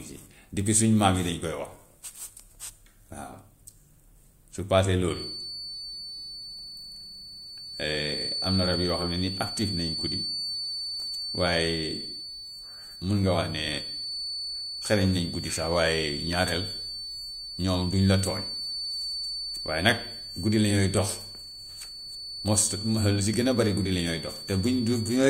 si, depuis suñu maam yi dañu koy wax. Waaw su paasee loolu am na rab yoo xam ne nii active nañu guddi, waaye mun nga wax ne xarañ nañ guddi sax waaye ñaareel ñoom duñu la tooñ waaye nag guddi lañuy dox most lu si gën a bari guddi lañuy dox, te buñ du fi ngay